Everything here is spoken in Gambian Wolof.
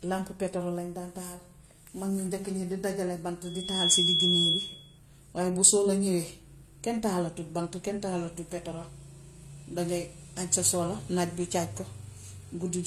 làmp peterol lañ daan taal. Mag ñu njëkk ña di dajale bant di taal si digg néeg yi waaw bu soxla ñëwee. Kenn tahaalatul bant, kenn tahaalatul peterol. Dangay aj sa solar, naaj bi caaj ko. Guddi